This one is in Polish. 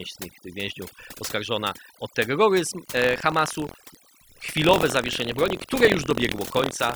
z nich, tych więźniów, oskarżona o terroryzm e, Hamasu chwilowe zawieszenie broni, które już dobiegło końca.